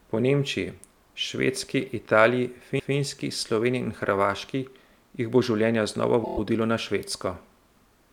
Po Nemčiji, Švedski, Italiji, Finski, Sloveniji in Hrvaški jih bo življenje znova vodilo na Švedsko.